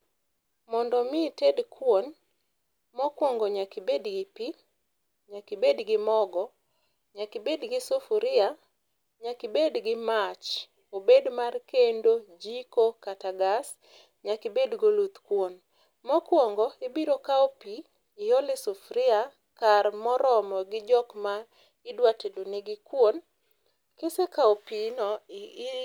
Mondo mi ited kuon, mokwongo nyaki bed gi pii, nyaki bed gi mogo, nyaki bed gi sufuria, nyaki bed gi mach obed mar kendo jiko kata gas, nyaki bed gi oluth kuon. Mokwongo ibiro kawo pii iol e sufria kar moromo gi jokma idwa tedo ni gi kuon kisekawo pino